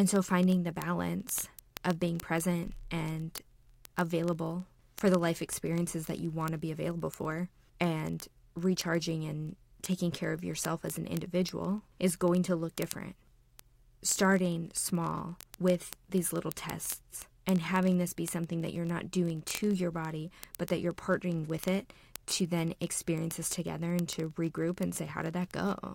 And so finding the balance of being present and available for the life experiences that you want to be available for and recharging and taking care of yourself as an individual is going to look different. Starting small with these little tests and having this be something that you're not doing to your body, but that you're partnering with it to then experience this together and to regroup and say, How did that go?